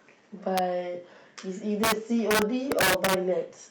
but it's either C_O_D or by Nets